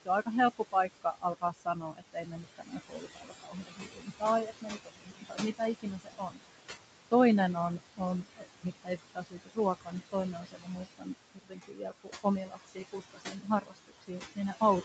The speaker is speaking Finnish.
se on aika helppo paikka alkaa sanoa, että ei mennyt tänään koulupäivä kauhean hyvin tai että meni tosi hyvin tai mitä ikinä se on. Toinen on, on mikä ei sitten taas liity ruokaan, niin toinen on se, mä muistan jotenkin vielä, kun omi lapsia kuskasin harrastuksiin, niin ne autoreissut.